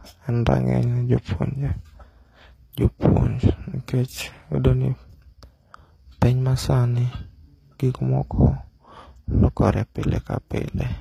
en rang'eny ne jopuonje jopuonj nikech iyudoni piny masani gik moko lokore pile ka pile